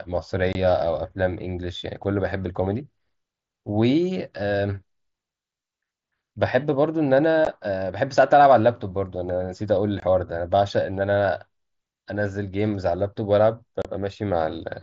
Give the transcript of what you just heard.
مصريه او افلام انجلش يعني كله بحب الكوميدي و آم، بحب برضو ان انا آه، بحب ساعات العب على اللابتوب برضو انا نسيت اقول الحوار ده انا بعشق ان انا انزل جيمز على اللابتوب والعب ببقى ماشي مع ال...